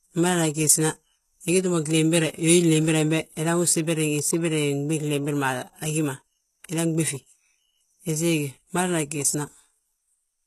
mmadana giisna, ugiti mo glimbire, yóyi glimbir wembe. Unan wi sibirsibir gbii glimbir ma a hí ma, inanɓéfi, insiigi, wi madana giisna.